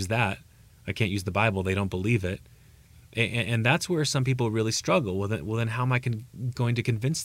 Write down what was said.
that. I can't use the Bible. They don't believe it. And, and that's where some people really struggle. Well, then, well, then how am I con- going to convince